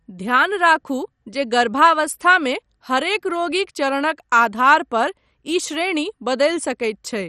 ध्यान राखु जे गर्भावस्थामे हरेक रोगीक चरणक आधार पर इ श्रेणी बदलि सकैत छै।